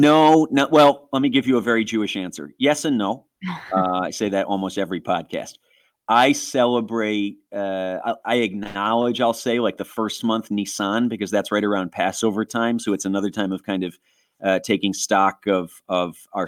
No, no. Well, let me give you a very Jewish answer. Yes and no. Uh, I say that almost every podcast. I celebrate, uh, I, I, acknowledge, I'll say, like the first month Nissan, because that's right around Passover time. So it's another time of kind of uh, taking stock of of